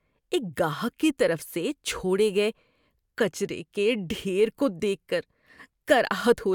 ایک گاہک کی طرف سے چھوڑے گئے کچرے کے ڈھیر کو دیکھ کر کراہت ہو